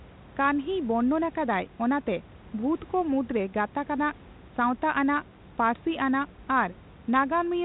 ᱠᱟᱹᱦᱱᱤᱭ ᱵᱚᱨᱱᱚᱱ ᱟᱠᱟᱫᱟᱭ ᱚᱱᱟᱛᱮ ᱵᱷᱩᱛ ᱠᱚ ᱢᱩᱫᱽᱨᱮ ᱜᱟᱛᱟᱠᱟᱱᱟᱜ, ᱥᱟᱣᱛᱟ ᱟᱱᱟᱜ, ᱯᱟᱹᱨᱥᱤ ᱟᱱᱟᱜ ᱟᱨ ᱱᱟᱜᱟᱢᱤᱭᱟᱹ